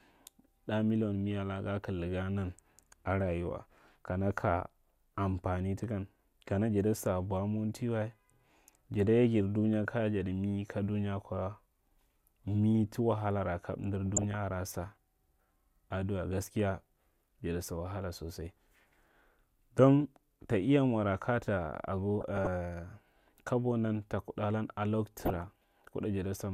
da miliyan miya laka ga kaldi ga nan a rayuwa kana ka amfami takan. Kana jada sa bwa mondiwai jada yagir dung aka jadi mi ka dunu. Kwa mi hi wahalra ka amda, duniya are a sa nduwa gaskiya jada sa wahala sosai ta iya mwara ka ya ta, ago na kabo nan ta kuɗitan a loklu ra kuɗa jada